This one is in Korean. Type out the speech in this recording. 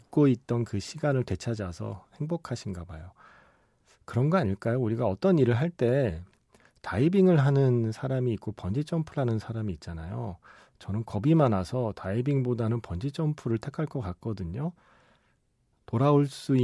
잊고 있던 그 시간을 되찾아서 행복하신가 봐요. 그런 거 아닐까요? 우리가 어떤 일을 할 때 다이빙을 하는 사람이 있고 번지 점프를하는 사람이 있잖아요. 저는 겁이 많아서 다이빙보다는 번지 점프를 택할 것 같거든요. 돌아올 수